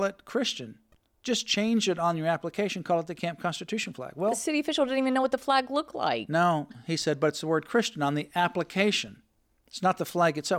it Christian. Just change it on your application, call it the Camp Constitution flag. Well, the city official didn't even know what the flag looked like. No, he said, but it's the word Christian on the application. It's not the flag itself,